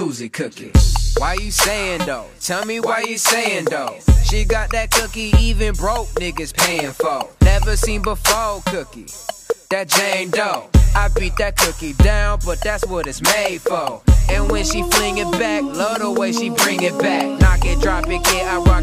jacuzzi cookie. Why you saying though? Tell me why you saying though? She got that cookie even broke niggas paying for never seen before cookie. That Jane Doe. I beat that cookie down, but that's what it's made for. And when she fling it back, love the way she bring it back. Knock it, drop it, kid. I rock